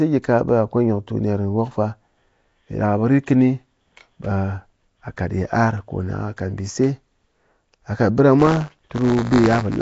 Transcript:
gyi ka ɓe akwai nyoktu ner kɨ wok fa, mpiɗáɗaká ɓe ritkɨni ɓe a kat yitar ko na a kat mbise a kat ɓɨɗamwa through biya gha po